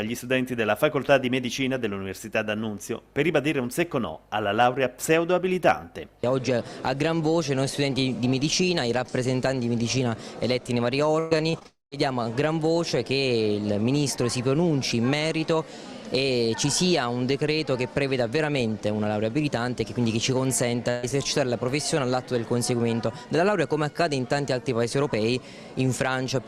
dagli studenti della Facoltà di Medicina dell'Università d'Annunzio per ribadire un secco no alla laurea pseudoabilitante. Oggi a gran voce noi studenti di medicina, i rappresentanti di medicina eletti nei vari organi, chiediamo a gran voce che il Ministro si pronunci in merito e ci sia un decreto che preveda veramente una laurea abilitante e che quindi ci consenta di esercitare la professione all'atto del conseguimento della laurea come accade in tanti altri paesi europei, in Francia